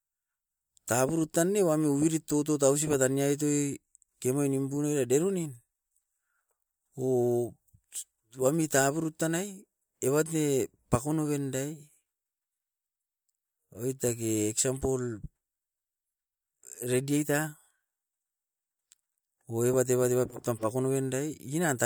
Taburut tan ne wami oirut totout ausipat tania itoi kemuai nimpunoi deronin. O wamit aburut tanai evat ne pakun noven dae oit dake example, radiator ou evat, evat, evat patam pakon noven dae inan